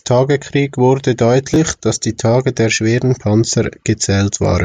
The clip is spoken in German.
Sechstagekrieg wurde deutlich, dass „die Tage der schweren Panzer gezählt waren“.